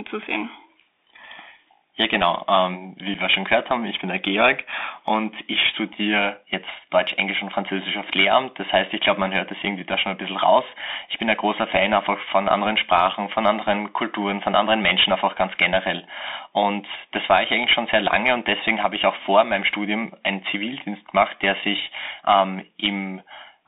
zu sehen. Ja, genau. Ähm, wie wir schon gehört haben, ich bin der Georg und ich studiere jetzt Deutsch, Englisch und Französisch auf Lehramt. Das heißt, ich glaube, man hört das irgendwie da schon ein bisschen raus. Ich bin ein großer Fan einfach von anderen Sprachen, von anderen Kulturen, von anderen Menschen einfach ganz generell. Und das war ich eigentlich schon sehr lange und deswegen habe ich auch vor meinem Studium einen Zivildienst gemacht, der sich ähm, im